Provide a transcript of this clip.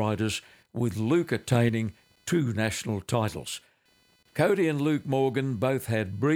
riders, with Luke attaining two national titles. Cody and Luke Morgan both had